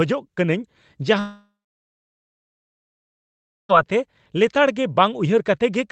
ᱠᱷᱚᱡᱚᱜ ᱠᱟᱹᱱᱟᱹᱧ ᱡᱟᱦᱟᱸ ᱟᱛᱮ ᱞᱮᱛᱟᱲᱜᱮ ᱵᱟᱝ ᱩᱭᱦᱟᱹᱨ ᱠᱟᱛᱮ ᱜᱮᱭ